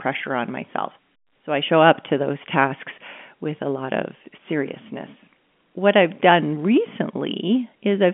pressure on myself. So I show up to those tasks with a lot of seriousness what I've done recently is I've